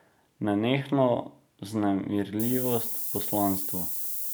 Nenehno vznemirljivost, poslanstvo.